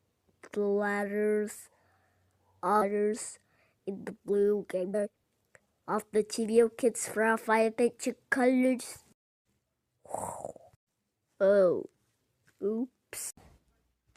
the letters, all letters in the blue gamer off the TVO oh, Kids Fry Fire Picture Colors. Oh, oops.